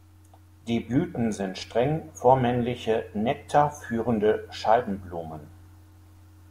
Die Blüten sind streng vormännliche „Nektar führende Scheibenblumen“.